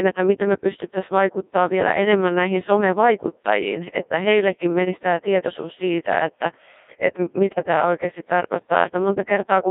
että miten me pystyttäisiin vaikuttaa vielä enemmän näihin somevaikuttajiin, että heillekin menisi tämä tietoisuus siitä, että, että mitä tämä oikeasti tarkoittaa. Että monta kertaa kun